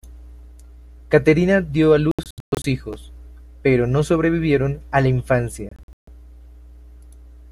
Caterina dio a luz dos hijos, pero no sobrevivieron a la infancia.